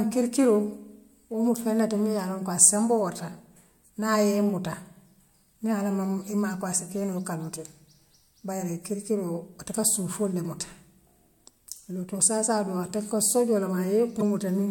kirikiroo woo muŋ leti muŋ yaa loŋ ko a semboo warta naa ayee muta niŋ allah maŋ i maakoy assi kee noola woo kaa duuteele bare kirikiroo ateka sunfoo lee muta lootuŋ saaňe saaňe sojoole ayee kuŋoo muta ňiŋ